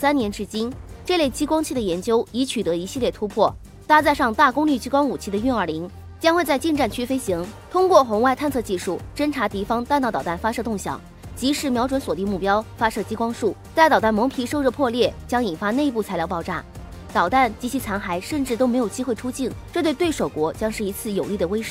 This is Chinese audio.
三年至今，这类激光器的研究已取得一系列突破。搭载上大功率激光武器的运二零。将会在近战区飞行，通过红外探测技术侦察敌方弹道导弹发射动向，及时瞄准锁定目标，发射激光束。待导弹蒙皮受热破裂，将引发内部材料爆炸，导弹及其残骸甚至都没有机会出境。这对对手国将是一次有力的威